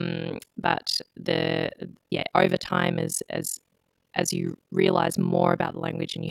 um, but the yeah over time as as as you realize more about the language and you